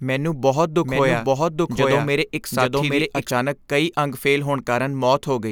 ਮੈਨੂੰ ਬਹੁਤ ਦੁੱਖ ਹੋਇਆ ਜਦੋਂ ਮੇਰੇ ਇੱਕ ਸਾਥੀ ਦੀ ਅਚਾਨਕ ਕਈ ਅੰਗ ਫੇਲ੍ਹ ਹੋਣ ਕਾਰਨ ਮੌਤ ਹੋ ਗਈ।